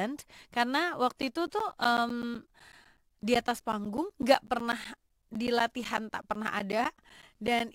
karena waktu itu tuh um, di atas panggung nggak pernah di latihan tak pernah ada dan